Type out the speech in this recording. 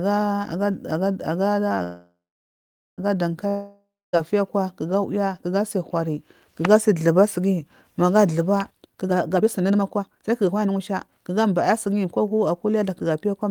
aya dankali ga faya kuwa guburi gu sai thuba magu athuba. Ga piya su nunum akuwa magu anayi anu ngusha ga amboya su guyi ja piya aku lida gu